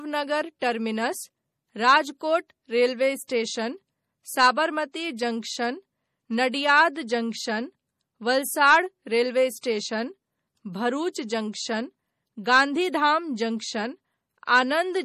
Bhavnagar terminus, Rajkot railway station, Sabarmati junction, Nadiad junction, Valsad railway station, Bharuch junction, Gandhidham junction, Anand